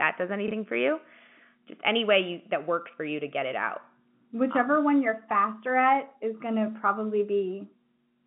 that does anything for you. Just any way you that works for you to get it out. Whichever um, one you're faster at is going to probably be